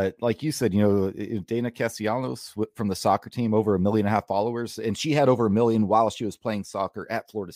But like you said, you know, Deyna Castellanos from the soccer team, over a million and a half followers, and she had over a million while she was playing soccer at Florida